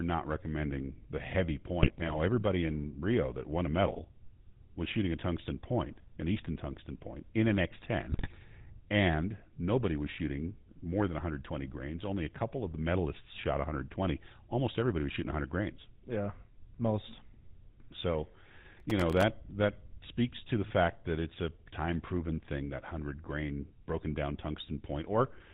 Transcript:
not recommending the heavy point. Now, everybody in Rio that won a medal was shooting a tungsten point an Easton tungsten point in an X10, and nobody was shooting more than 120 grains. Only a couple of the medalists shot 120. Almost everybody was shooting 100 grains. Yeah, most. So, you know that that speaks to the fact that it's a time proven thing that 100 grain broken down tungsten point, or